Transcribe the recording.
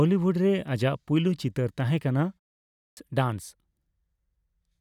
Bollywood ᱨᱮ ᱟᱡᱟᱜ ᱯᱩᱭᱞᱩ ᱪᱤᱛᱟᱹᱨ ᱛᱟᱦᱮᱸ ᱠᱟᱱᱟ ᱰᱟᱱᱥ ᱾